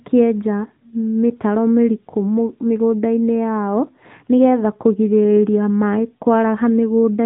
makĩenja mĩtaro mĩriku mĩgũnda-inĩ yao, nĩgetha kũgĩrĩrĩria maaĩ kwaraha mĩgũnda-inĩ